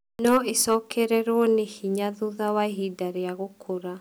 No ĩcokererũo nĩ hinya thutha wa ihinda rĩa gũkũra.